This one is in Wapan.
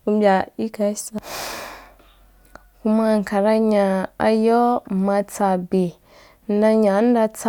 u mbya i kaī sa kuma nkara nya ayoa mma tsabe ndanya nda